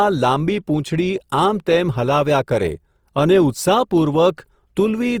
લાંબી પૂંછડી, આમતેમ હલાવ્યા કરે, અને ઉત્સાહપૂર્વક તુલ્વી